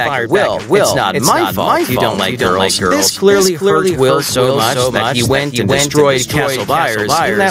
fired back at Will, It's not my fault fault you don't like girls. This clearly hurt Will so much that he went and destroyed Castle Byers